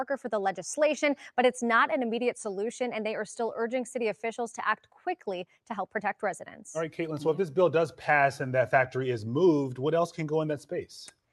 for the legislation, but it's not an immediate solution, and they are still urging city officials to act quickly to help protect residents. All right, Caitlin, so if this bill does pass and that factory is moved, what else can go in that space?